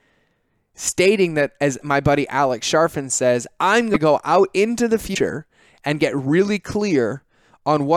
Stating that, as my buddy Alex Charfen says, I'm going go out into the future and get really clear on what